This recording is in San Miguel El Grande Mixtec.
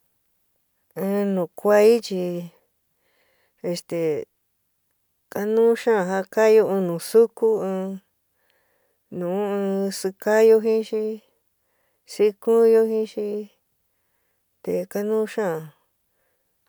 In nu kuaɨ chi este kanú xaán ja kaáyo in nusukú in nu in sikayo jin xi xi kuúnyo jin xi te kanú xaán